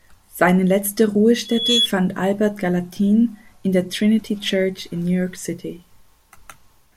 Seine letzte Ruhestätte fand Albert Gallatin in der Trinity Church in New York City.